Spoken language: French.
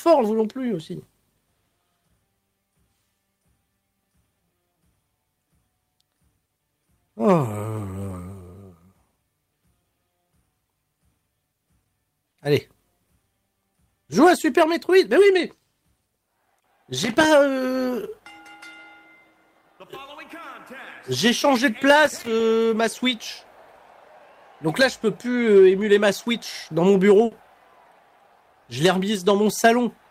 d'efforts, vous non plus aussi. Oh, Allez. Joue à Super Metroid Mais oui, mais... J'ai pas... Euh, j'ai changé de place euh, ma Switch. Donc là, je peux plus euh, émuler ma Switch dans mon bureau. Je l'herbisse dans mon salon.